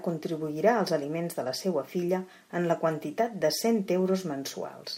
contribuirà als aliments de la seua filla en la quantitat de cent euros mensuals.